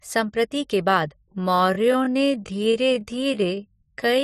संप्रति के बाद, मौर्यों ने धीरे धीरे कई